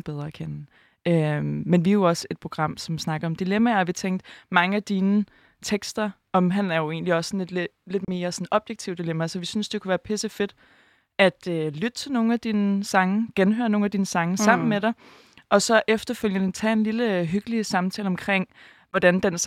bedre at kende. Øhm, men vi er jo også et program, som snakker om dilemmaer, og vi tænkte, mange af dine tekster omhandler jo egentlig også sådan et lidt mere sådan objektivt dilemma, så vi synes, det kunne være pisse fedt at øh, lytte til nogle af dine sange, genhøre nogle af dine sange mm. sammen med dig, og så efterfølgende tage en lille øh, hyggelig samtale omkring, hvordan den